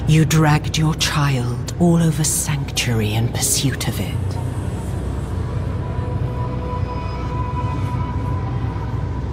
You dragged your child all over Sanctuary in pursuit of it.